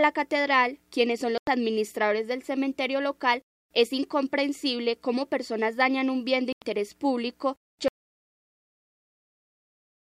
la catedral, quienes son los administradores del cementerio local, es incomprensible cómo personas dañan un bien de interés público